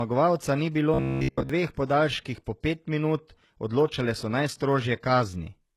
Zmagovalca ni bilo niti po dveh podaljških po pet minut, odločale so najstrožje kazni.